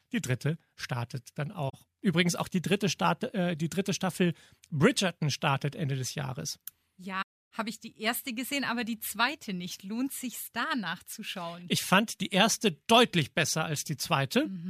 Die dritte startet dann auch. Übrigens auch die dritte, Start, äh, die dritte Staffel Bridgerton startet Ende des Jahres. Ja, habe ich die erste gesehen, aber die zweite nicht. Lohnt sich's da nachzuschauen? Ich fand die erste deutlich besser als die zweite. Mhm,